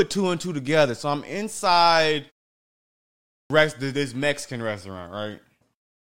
two and two together. So I'm inside rest, this Mexican restaurant, right?